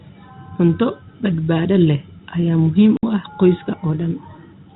Cunto badbaado leh ayaa muhiim u ah qoyska oo dhan.